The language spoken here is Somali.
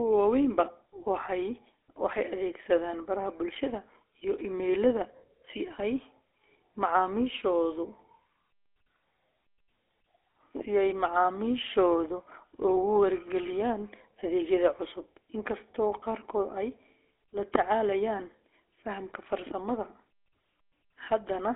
waaweynba waxay adeegsadaan baraha bulshada iyo emayllada si ay macaamiishooda ugu wargeliyaan adeegyada cusub. Inkastoo qaarkood ay la tacaalayaan fahamka farsamada, haddana